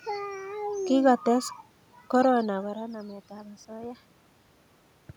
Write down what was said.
Kikotes korona Kora nametab osoya